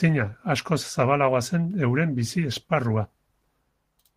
antzina askoz zabalagoa zen euren bizi-esparrua.